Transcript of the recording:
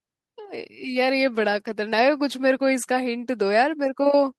यार ये बड़ा खतरनाक है कुछ मेरे को इसका हिंट दो यार मेरे को